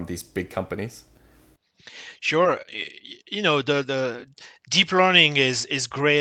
these big companies? Sure, you know the the deep learning is is great